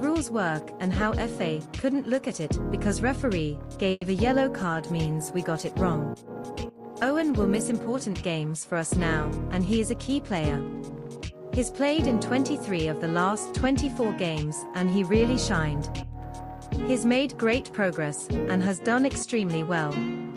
rules work and how FA couldn't look at it because referee gave a yellow card means we got it wrong. Eoin will miss important games for us now, and he is a key player. He's played in 23 of the last 24 games and he really shined. He's made great progress and has done extremely well.